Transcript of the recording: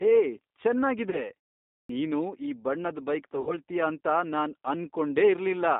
ಹೇ, ಚೆನ್ನಾಗಿದೆ! ನೀನು ಈ ಬಣ್ಣದ್ ಬೈಕ್ ತಗೊಳ್ತೀಯ ಅಂತ ನಾನ್ ಅನ್ಕೊಂಡೇ ಇರ್ಲಿಲ್ಲ.